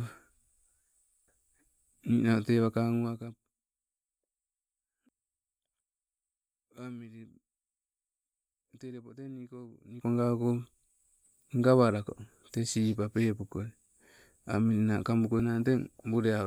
ninau tee wakang uwaka amili tee lepo niko nikampogo pangauko gawalako tee siipa, peekopoi, amilina kabungoi tubaliana teng, buleau